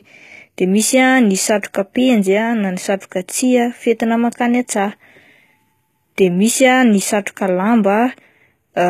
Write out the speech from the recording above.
,de misy ah ny satroka penjy na ny satroka tsihy ah fentina makany an-tsaha, de misy ny satroka lamba